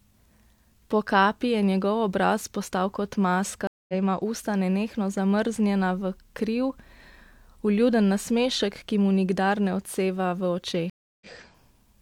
Po kapi je njegov obraz postal kot maska, ima usta nenehno zamrznjena v kriv, vljuden nasmešek, ki mu nikdar ne odseva v očeh.